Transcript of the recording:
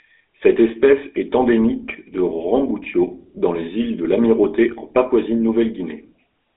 Cette espèce est endémique de Rambutyo dans les îles de l'Amirauté en Papouasie-Nouvelle-Guinée.